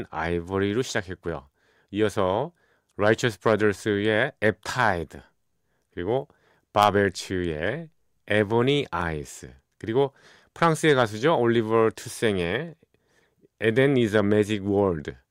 아이보리로 시작했고요. 이어서 Righteous 라이처스 브라더스의 a 앱타이드 그리고 바벨츠의 e 에버니 아이스 그리고 프랑스의 가수죠. 올리버 투생의 'Eden is a magic world